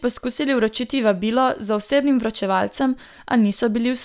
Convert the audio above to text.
poskusili vročiti vabilo z osebnim vročevalcem, a niso bili